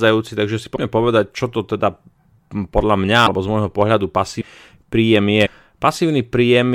takže si poďme povedať, čo to teda podľa mňa alebo z môjho pohľadu pasívny príjem je. Pasívny príjem